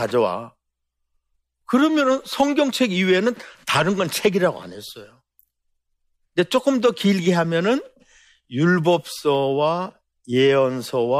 가져와. 그러면은 성경책 이외에는 다른 건 책이라고 안 했어요. 근데 조금 더 길게 하면은 율법서와 예언서와